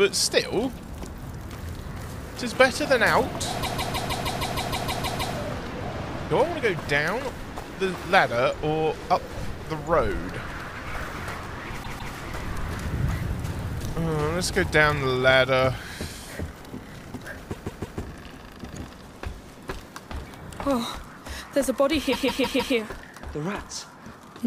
but still, it is better than out. Do I want to go down the ladder or up the road? Uh, let's go down the ladder. Oh, there's a body here. The rats?